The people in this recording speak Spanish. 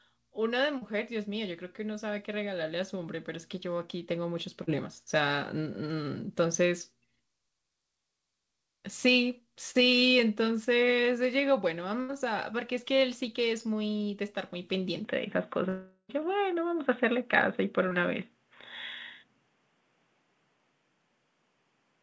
uno de mujer, Dios mío, yo creo que uno sabe qué regalarle a su hombre, pero es que yo aquí tengo muchos problemas. O sea, mm, mm, entonces. Sí, sí, entonces yo digo, bueno, vamos a, porque es que él sí que es muy de estar muy pendiente de esas cosas, yo, bueno, vamos a hacerle caso y por una vez.